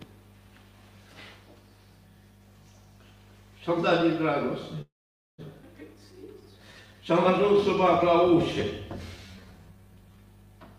Și-am dat din dragoste. Și-am ajuns să bat la ușe.